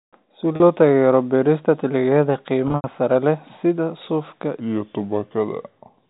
Si loo taageero beerista dalagyada qiimaha sare leh sida suufka iyo tubaakada.